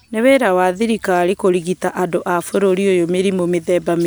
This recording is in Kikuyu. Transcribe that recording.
nĩ wĩra wa thirikari kũrigita andũ a bũrũri ũyũ mĩrimũ mĩthemba